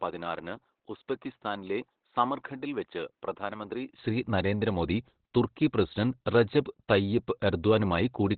പതിനാറിന് ഉസ്ബെക്കിസ്ഥാനിലെ സമർഖണ്ഡിൽ വച്ച് പ്രധാനമന്ത്രി ശ്രീ നരേന്ദ്ര മോദി തുർക്കി പ്രസിഡന്റ് റെജപ് തയ്യിപ് എർദ്വാനുമായി